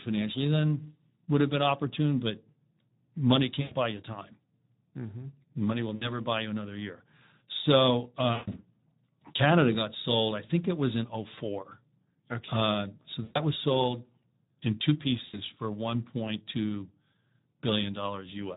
financially than would have been opportune, but money can't buy you time. Mm-hmm. Money will never buy you another year. So um, Canada got sold. I think it was in 04. Okay. Uh, so was sold in two pieces for 1.2 billion dollars